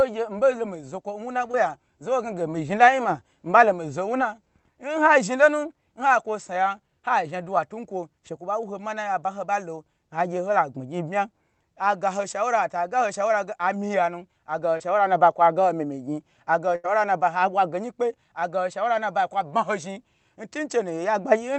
belo mii zokwo n wuna n ɓwo ye'a, zeye nwo gnage mi zhni lai nyima miɓa lo mii zo n wuna, n ha zhni lonu n ha kwo s naya ha zhni adu'a tu nkwo she kwo ɓa wu ho manai aba nho ɓalo hagye hola gbni gnyi n bmya agaho shawara aba gaho shawara ge hamyi nya nu aga ho shawara nna bai kwa gaho myi myi gnyi, agaho shawara n na bai ha ɓwa genyi kpe, agaho shawara nnabai kwa bma lo zhni, ntun chenu oya gbagyi